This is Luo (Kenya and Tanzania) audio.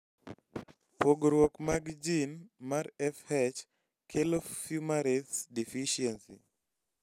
pogruok mag jin mar FH kelo Fumarace deficiency